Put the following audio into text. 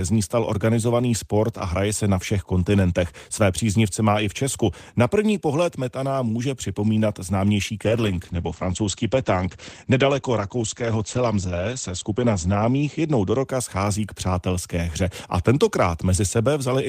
z ní stal organizovaný sport a hraje se na všech kontinentech. Své příznivce má i v Česku. Na první pohled metaná může připomínat známější curling nebo francouzský petank. Nedaleko rakouského Celamze se skupina známých jednou do roka schází k přátelské hře. A tentokrát mezi sebe vzali i